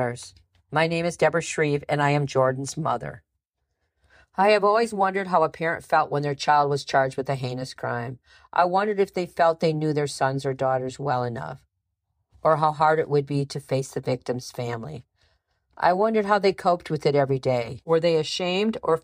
my name is Deborah Shreeve and I am Jordan's mother. I have always wondered how a parent felt when their child was charged with a heinous crime. I wondered if they felt they knew their sons or daughters well enough, or how hard it would be to face the victim's family. I wondered how they coped with it every day. Were they ashamed or